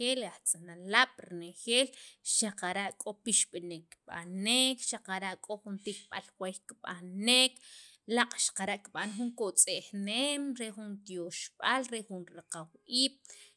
li ajtz'onalaab' renejeel xaqar k'o pixb'inek kib'anek, xaqara' k'o jun tijb'al waay kib'anek laaq' xaqara' kib'an jun kotz'ejneem re jun tyoxb'al re jun raqw iib'